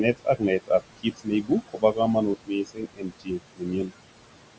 ak naet ab kiit neibu kobo kamanut missing en chii nemyoni